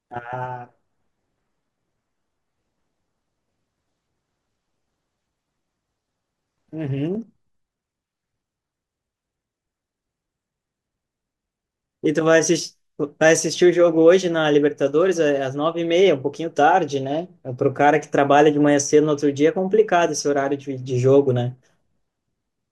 Ah, uhum. E tu vai assistir, vai assistir o jogo hoje na Libertadores é, às nove e meia, um pouquinho tarde, né? Para o cara que trabalha de manhã cedo no outro dia é complicado esse horário de, de jogo, né?